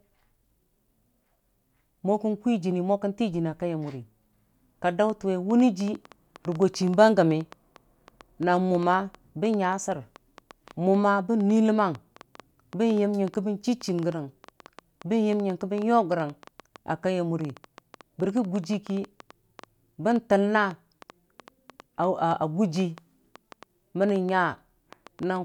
mo kə kwi jiini, mo kon tii jonniya kai ya muro ka daukuwe wʊni jii ro go chimba gommi na mu bon nya sor numa bon nyi ləmmang bon yəm yingkə bən chi- chim rə gə, bənyəm ying ko bon yo gərə a kai muri bərkə guji ki bən təlna a gujii mənni nya nan